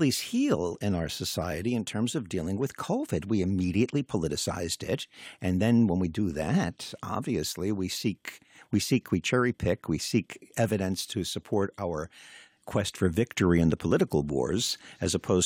heel in our society in terms of dealing with COVID. We immediately politicized it. And then when we do that, obviously, we seek, we seek, we cherry pick, we seek evidence to support our quest for victory in the political wars as opposed